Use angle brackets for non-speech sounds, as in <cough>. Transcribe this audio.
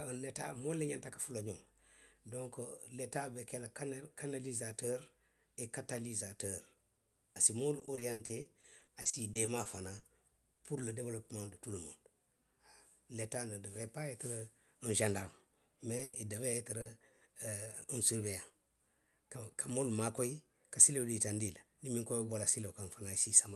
oŋ netaa, moolu le ňanta kafu la xonma donku, letaa a be ke la kanali, kanalisatoori e katalisatoori a se moolu oriyantee, a se i deema fanaŋ puru le dewolopomaŋ de tuu le mondu letaa no dowiree paa eeteri oŋ sandarimu. Mee ili dowee eeteri, <hesitation> oŋ suruweeyaaŋ. Donku ka moolu maakoyi, ka siloolu yitandi i la. Niŋ miŋ ko i be bo la siloo kaŋ fanaŋ i se i